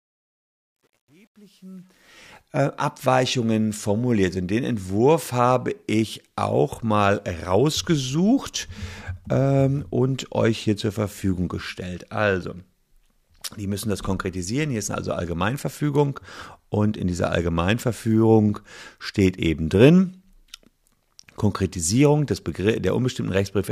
wie sie diese erheblichen äh, Abweichungen formuliert. Und den Entwurf habe ich auch mal rausgesucht ähm, und euch hier zur Verfügung gestellt. Also, die müssen das konkretisieren. Hier ist also Allgemeinverfügung und in dieser Allgemeinverfügung steht eben drin, Konkretisierung des der unbestimmten Rechtsbegriffe